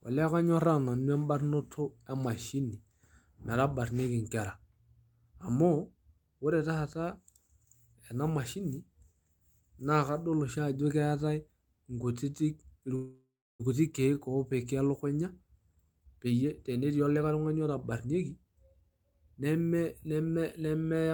olee kanyoraa nanu ebarnoto emashini metabarnieki inkera amu ore taata ena mashini naa kadol oshi ajo keetae nkutitk irkuti kiek opiki elukunya peyie tenetii olikae tungani otabarnieki neme neme nemeya